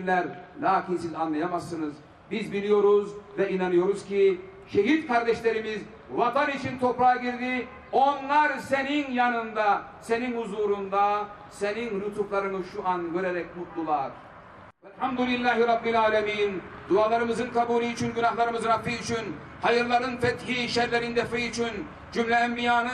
Lakin siz anlayamazsınız. Biz biliyoruz ve inanıyoruz ki şehit kardeşlerimiz vatan için toprağa girdi. Onlar senin yanında, senin huzurunda, senin lütuflarını şu an görerek mutlular. Elhamdülillahi Rabbil Alemin. Dualarımızın kabulü için, günahlarımızın affı için, hayırların fethi, şerlerin defi için, cümle enbiyanın,